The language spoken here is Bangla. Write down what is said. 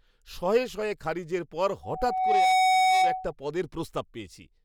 শয়ে শয়ে খারিজের পর হঠাৎ করে আজ সিইও'র একটা পদের প্রস্তাব পেয়েছি!